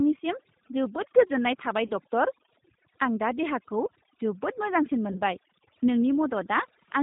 नोंथांनिसिम जोबोद गोजोन्नाय थाबाय, डक्टर! आं दा देहाखौ जोबोद मोजांसिन मोनबाय। नोंनि मददआ